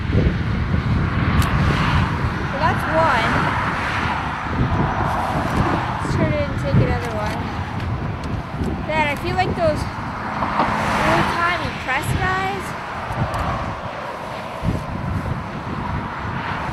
that's one. turn it and take another one. I feel like those guys.